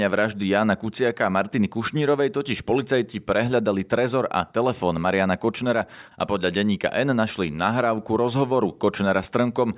vraždy Jana Kuciaka a Martiny Kušnírovej totiž policajti prehľadali trezor a telefón Mariana Kočnera a podľa denníka N našli nahrávku rozhovoru Kočnera s Trnkom,